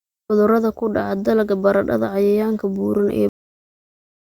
cudurada ku dhaca dalagga baradhada. Cayayaanka buuran ee